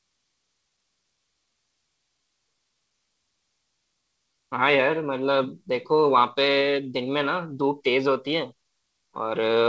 हाँ यार मतलब देखो वहाँ पे दिन में ना धूप तेज होती है और अ,